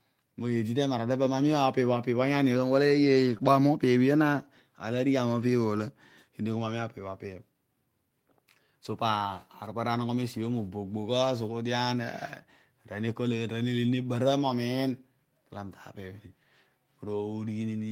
meedi temara tepa mami opiibh opiibh onyani bho kedio ami ughol eh ye eh, ikpo na ami upiibh io monyani bho na, aar olo adighi ami upiibh na olo, peedi ighol ami opiibh opiibh onyani bho, so pa aar opo aru anogho mesi bho mobo gbogh ozughu dian, arooy nekol, arooy nelegherri ne boro momiin olo ami tapiibh onyani bho udighi nini